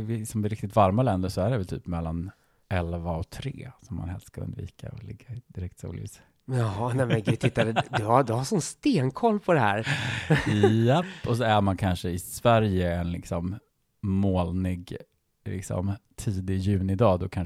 vi, som i riktigt varma länder så är det väl typ mellan 11 och 3 som man helst ska undvika att ligga i direkt solljus. Ja, nej men gud, titta, du har, du har sån stenkoll på det här. Japp, och så är man kanske i Sverige en liksom molnig liksom, tidig junidag, då kanske